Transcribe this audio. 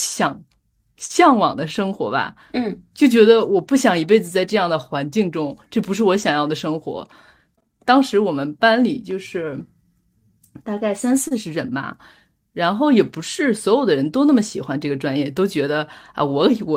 想向往的生活吧。嗯，就觉得我不想一辈子在这样的环境中，这不是我想要的生活。当时我们班里就是大概三四十人吧，然后也不是所有的人都那么喜欢这个专业，都觉得啊，我我